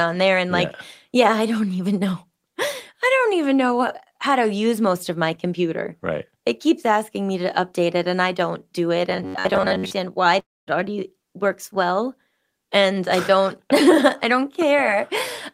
on there, and like, yeah. yeah, I don't even know. I don't even know what how to use most of my computer. Right. It keeps asking me to update it, and I don't do it, and I don't understand why already works well and I don't I don't care.